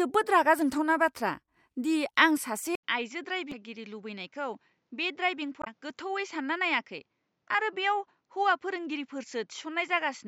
जोबोद रागा जोंथावना बाथ्रा दि आं सासे आइजो ड्राइभिं दिथागिरि लुबैनायखौ बे ड्राइभिं गोथौवै सानना नायाखै, आरो बेयाव हौवा फोरोंगिरिफोरसो थिसन्नाय जागासिनो